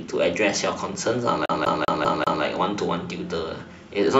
to address your concerns like one to one tutor as long